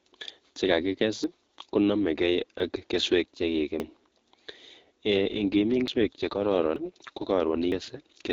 chekakikes i konomekee ak keswek chekikimin, eeh ingimin keswek chekororon i kokoron ikese